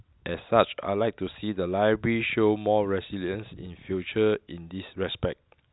as such I like to see the library show more resilience in future in this respect